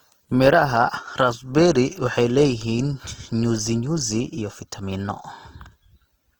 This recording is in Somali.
Midhaha raspberry waxay leeyihiin nyuzinyuzi iyo fiitamiinno.